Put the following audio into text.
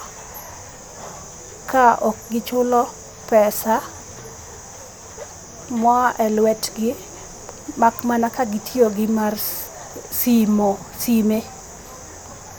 ka ok gichulo pesa moa e lwetgi mak mana ka gitiyo gi mar simo, sime